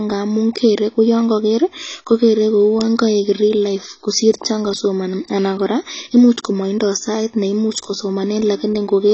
ngamun kere ko yon ka ger kouon kaek life ,kosir chon kasomani anan koraa koimuch komaindo sait neimuchi kosomanen lakini ngoger